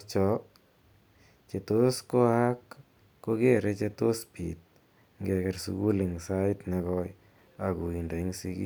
cho che tos koak ko kere che tos pit ngeker sukul ing sait nekoi ak uindo ing sigik.